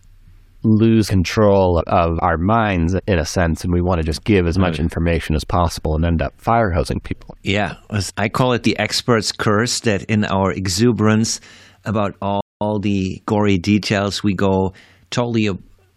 lose control of our minds in a sense and we want to just give as much information as possible and end up fire hosing people. Yeah. I call it the expert's curse that in our exuberance about all the gory details we go totally